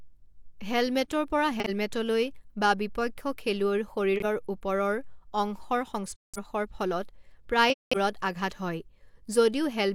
হেলমেটৰ পৰা হেলমেটলৈ বা বিপক্ষ খেলুৱৈৰ শৰীৰৰ ওপৰৰ অংশৰ সংস্পৰ্শৰ ফলত প্ৰায়ে মূৰত আঘাত হয়, যদিও